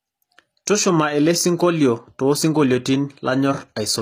tushuma elesingolio toosingolioitin lanyor aisul